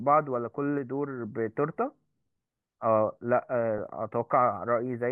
بعض ولا كل دور بتورتة اه لا آه اتوقع رأيي